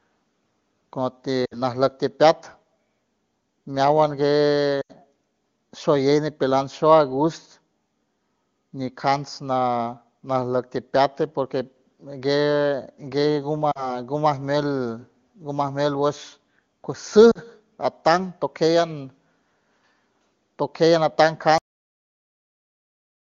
corti najlot tipiar meawuan guer sholieni peland shou agust ñicans na najlok tipiato porque guey guey gumajmiel guesh pucshu atan tokei an tokei anatang canse